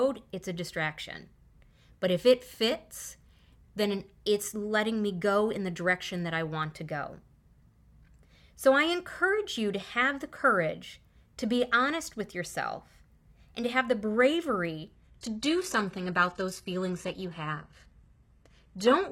road, it's a distraction. But if it fits, then it's letting me go in the direction that I want to go. So I encourage you to have the courage to be honest with yourself and to have the bravery to do something about those feelings that you have. Don't